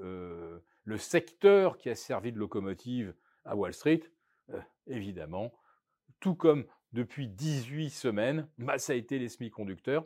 euh, le, secteur qui a servi de locomotive à Wall Street Évidemment, tout comme depuis 18 semaines, bah, ça a été les semi-conducteurs.